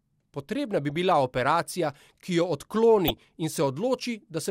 Potrebna bi bila operacija, ki jo odkloni, in se odloči, da se